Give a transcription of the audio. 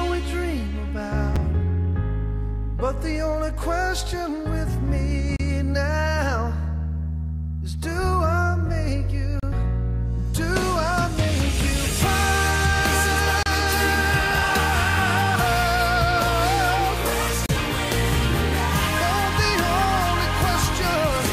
question